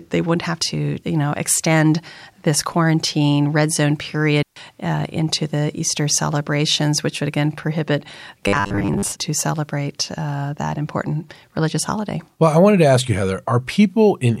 they wouldn't have to, you know, extend this quarantine red zone period uh, into the Easter celebrations, which would again prohibit gatherings to celebrate uh, that important religious holiday. Well, I wanted to ask you, Heather, are people in